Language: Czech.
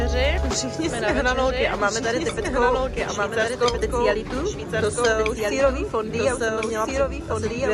na večeři všichni si hranolky a máme tady typickou švýcarskou specialitu. To jsou sírový fondy, já